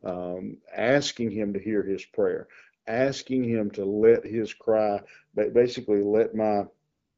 um, asking him to hear his prayer, asking him to let his cry, basically, let my